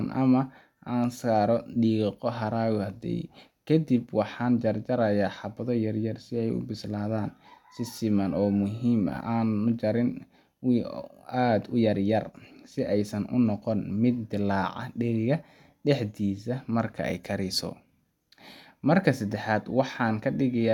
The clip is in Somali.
ama ka saarno dhiiqo iyo haraggo hadhay. Kadib waxaan jarjarayaa xabbado yaryar si ay u bislaadaan si siman. Waxaa muhiim ah in aanan jarin aad u yaryar, si aysan u noqon mid ku dillaacda dheriga dhexdiisa markay kariyso. Marka saddexaad, waxaan dhigaa